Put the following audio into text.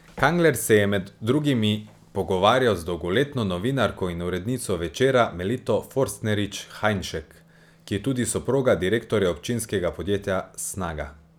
Kangler se je med drugimi pogovarjal z dolgoletno novinarko in urednico Večera, Melito Forstnerič Hajnšek, ki je tudi soproga direktorja občinskega podjetja Snaga.